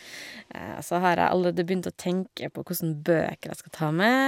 Og så har jeg allerede begynt å tenkte på kossen bøker jeg skal ta med.